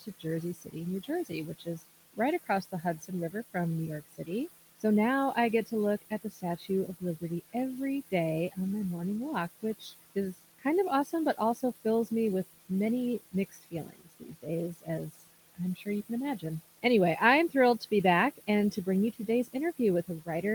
to Jersey City, New Jersey, which is right across the Hudson River from New York City. So now I get to look at the Statue of Liberty every day on my morning walk, which is kind of awesome, but also fills me with many mixed feelings these days, as I'm sure you can imagine. Anyway, I am thrilled to be back and to bring you today's interview with a writer